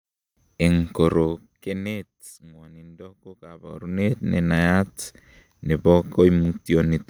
En korokenet, ng'wonindo ko koborunet nenayat nebo koimutioniton.